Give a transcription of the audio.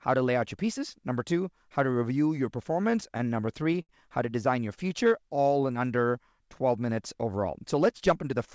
how to lay out your pieces. Number two, how to review your performance. And number three, how to design your future, all in under 12 minutes overall. So let's jump into the